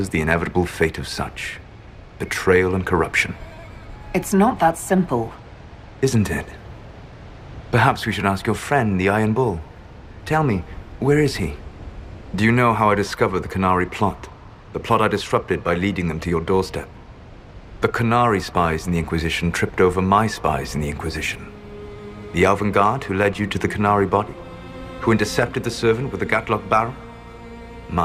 the inevitable fate of such. Betrayal and corruption. It's not that simple. Isn't it? Perhaps we should ask your friend, the Iron Bull. Tell me, where is he? Do you know how I discovered the Qunari plot? The plot I disrupted by leading them to your doorstep. The Qunari spies in the Inquisition tripped over my spies in the Inquisition. The elven guard who led you to the Qunari body? Who intercepted the servant with the gaatlok barrel?